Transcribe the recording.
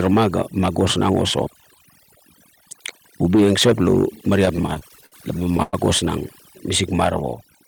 irana ga magosnang o sop-ubi ieng la arerapnat la mgosnang misik marap o,